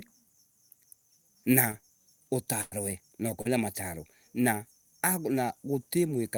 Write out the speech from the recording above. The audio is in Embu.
na utarwe no ukorwe win a mataro. Na ak na guki mwikari